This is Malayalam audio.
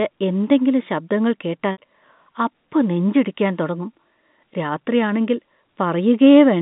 എന്തെങ്കിലും ശബ്ദങ്ങൾ കേട്ടാൽ അപ്പൊ നെഞ്ച് ഇടിക്കാൻ തുടങ്ങും. രാത്രിയാണെങ്കിൽ പറയുകയേ വേണ്ട.